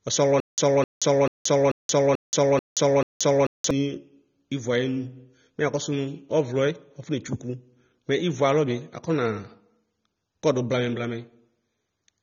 osoɣlɔna: nu ivuɛ ayemu meyakosu nu ovloe aginetsuku me ivueaalobi akonaa Kodu blame blame.